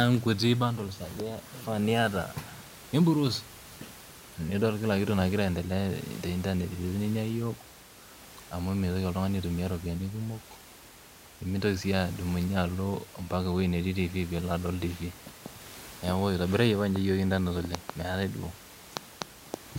nkuti bundles ake eifaa niyata nibruuse nidol kila kitu nagira aiendelea te internet, itelelia yiook amu meitoki oltung'ani aitumiya ropiani kumok, nimintoki sii adumunye alo o mpaka ewuei netii tv piilo adol tv,neeku eitobirayie apa ninche yiook internet oleng meetae duo.